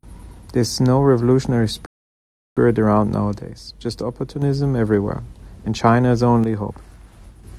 There's no revolutionary spirit around nowadays, just opportunism everywhere" and "China's our only hope.